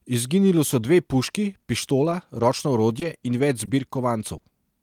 Izginili so dve puški, pištola, ročno orodje in več zbirk kovancev.